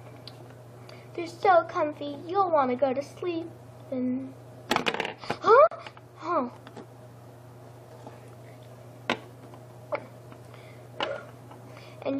they're so comfy, you'll want to go to sleep and... Huh? Huh. And